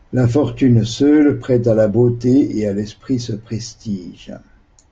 La fortune seule prête à la beauté et à l'esprit ce prestige.